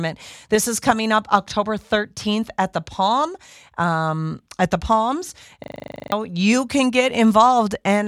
This is coming up October 13th at the Palm. Um, at the Palms. know, you can get involved and,